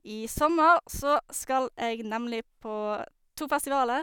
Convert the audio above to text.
I sommer så skal jeg nemlig på to festivaler.